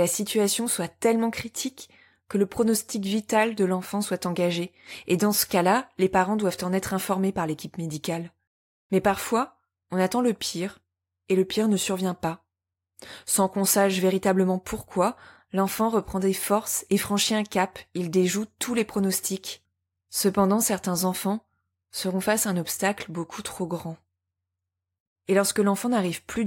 la situation soit tellement critique que le pronostic vital de l'enfant soit engagé, et dans ce cas-là, les parents doivent en être informés par l'équipe médicale. Mais parfois, on attend le pire, et le pire ne survient pas. Sans qu'on sache véritablement pourquoi, l'enfant reprend des forces et franchit un cap, il déjoue tous les pronostics. Cependant, certains enfants seront face à un obstacle beaucoup trop grand. Et lorsque l'enfant n'arrive plus